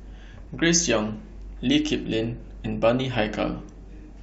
Grace Young Lee Kip Lin and Bani Haykal